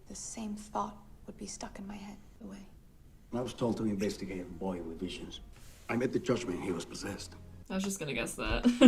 The same thought would be stuck in my head. the way. I was told to investigate a boy with visions. I met the judgment he was possessed. I was just gonna guess that.